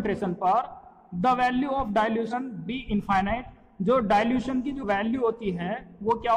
पर the value of dilution be infinite जो dilution की जो वैल्यू होती है वो क्या